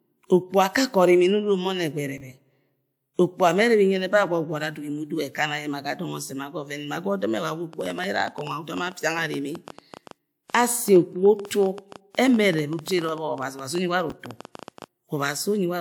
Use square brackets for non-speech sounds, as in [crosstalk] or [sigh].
okpuga akake orimini ye onuron ma onegwu erebe okpuga me ere inyene ba gbogbori adugi ma udugi ekana ye ma ga dong ose [unintelligible] okpuga ema ere akung ma odom afianga eneme asi okpua utu eme ereb utu ere ga obọk obazi obazi unyi ware utu wa obazi unyi wane